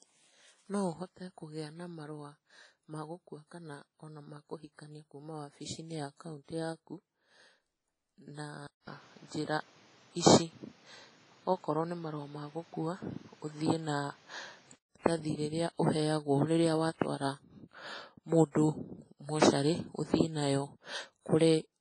No ũhote kũgĩa na marua ma gũkua kana ona ma kũhikania kuma wabicinĩ ya kauntĩ yaku, na njĩra ici; okorwo nĩ marũa ma gũkua, ũthiĩ na iratathi rĩrĩa ũheagwo rĩrĩa watwara mũndũ mocarĩ ũthiĩ nayo kũrĩ